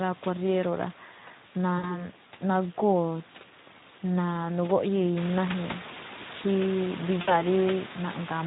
rá, a̱kuáan riéro̱. nagóo̱ nagóꞌyée̱ iná ikhii̱n, xí ndiyáa̱ rí naꞌga̱a̱